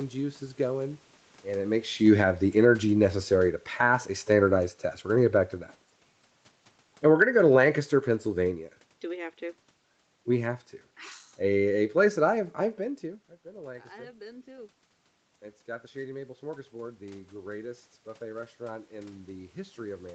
juices going, and it makes you have the energy necessary to pass a standardized test. We're gonna get back to that, and we're gonna go to Lancaster, Pennsylvania. Do we have to? We have to. a a place that I've I've been to. I've been to Lancaster. I have been to. It's got the Shady Maple Smorgasbord, the greatest buffet restaurant in the history of